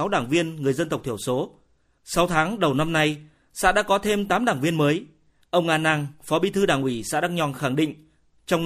đảng viên người dân tộc thiểu số. 6 tháng đầu năm nay, xã đã có thêm 8 đảng viên mới. Ông An Năng, Phó Bí thư Đảng ủy xã Đắc Nhong khẳng định, trong